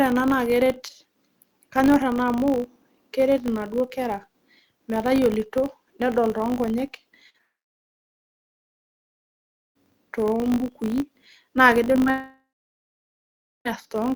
ena naa keret, kanyor ena amu keret inaduo kera metayiolito nedol toonkonyek toombukui, naa keidimai neas toonkaik,